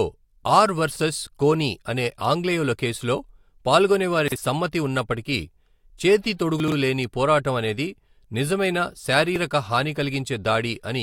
are versus Coney అనే ఆంగ్లేయుల కేసులో, పాల్గొనేవారి సమ్మతి ఉన్నప్పటికీ, చేతి తొడుగులు లేని పోరాటం అనేది నిజమైన శారీరక హాని కలిగించే దాడి అని